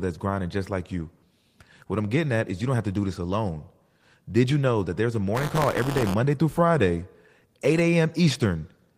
that's grinding just like you. What I'm getting at is you don't have to do this alone. Did you know that there's a morning call every day, Monday through Friday, 8 a.m. Eastern?